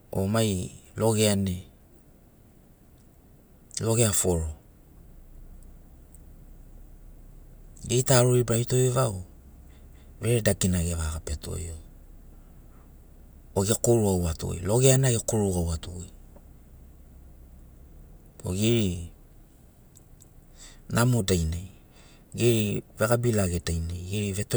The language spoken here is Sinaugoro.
o mai logea ne logea foro. Ge gita aroribarito goi vau vere dagina ge vaga gabiato goi o ge koru gauato goi logeana ge koru gauato goi o geri namo dainai. geri vegabi lage dainai. geri vetore